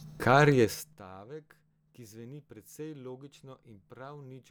Kar je stavek, ki zveni precej logično in prav nič